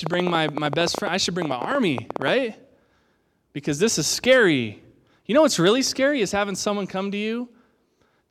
bring my, my best friend, I should bring my army, right? Because this is scary. You know what's really scary is having someone come to you